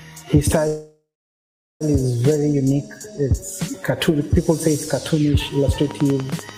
His style is very unique. It's cartoon. People say it's cartoonish, illustrative, kind of painting